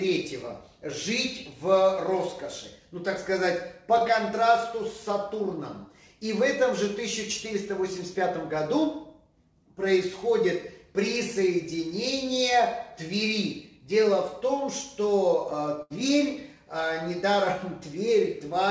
третьего. Жить в роскоши. Ну, так сказать, по контрасту с Сатурном. И в этом же 1485 году происходит присоединение Твери. Дело в том, что э, Тверь, э, недаром Тверь, тварь,